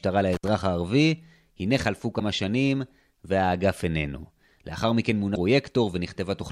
המשטרה לאזרח הערבי. הנה חלפו כמה שנים, והאגף איננו. לאחר מכן מונה פרויקטור ונכתבה תוכנית